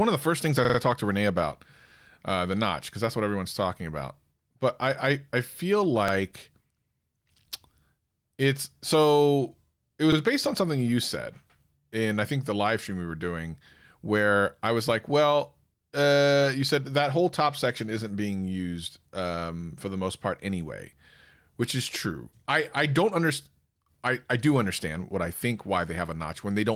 one of the first things I talked to Rene about uh, the notch because that's what everyone's talking about. But I, I I feel like it's so it was based on something you said in I think the live stream we were doing where I was like, well, uh, you said that whole top section isn't being used um, for the most part anyway, which is true. I I don't understand. I, I do understand what I think why they have a notch when they don't